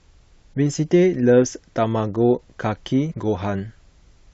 Vicente loves Tamago Kake Gohan